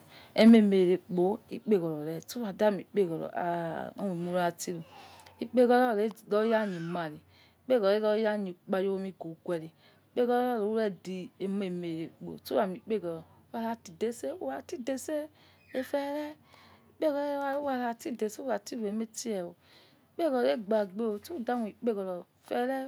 ememe rere kpo ikpeghoro ye suwa da unie ikpeghoro ha imiemu rati ru ikpeghoro lorowa remare ikpeghoro lorawa yali alico gware ikheghoro lure di ememe rere kpo suwa mi ikpeghoro warati desel ghua urati desel efe re urati desel urati rume ife owo suda moi ikpeghoro efe re